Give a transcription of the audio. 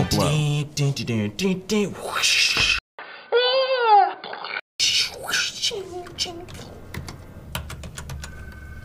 blow.